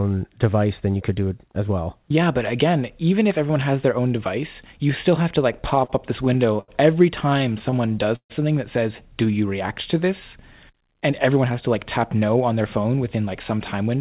own device, then you could do it as well. Yeah, but again, even if everyone has their own device, you still have to like pop up this window every time someone does something that says, Do you react to this? and everyone has to like tap no on their phone within like some time